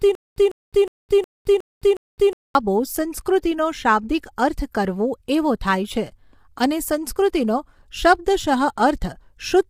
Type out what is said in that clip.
જવાબો સંસ્કૃતિનો શાબ્દિક અર્થ કરવું એવો થાય છે અને સંસ્કૃતિનો શબ્દશઃ અર્થ શુદ્ધ